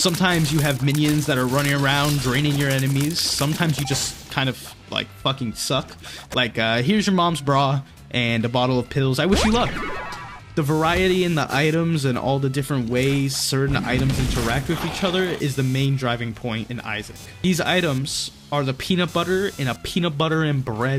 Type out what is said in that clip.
Sometimes you have minions that are running around draining your enemies. Sometimes you just kind of like fucking suck. Like, uh, here's your mom's bra, and a bottle of pills. I wish you luck. The variety in the items and all the different ways certain items interact with each other is the main driving point in Isaac. These items are the peanut butter in a peanut butter and bread